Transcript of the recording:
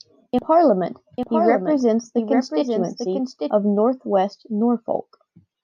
In Parliament, he represents the constituency of North West Norfolk.